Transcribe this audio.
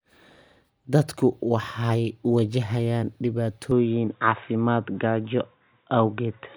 Dadku waxay wajahayaan dhibaatooyin caafimaad gaajo awgeed.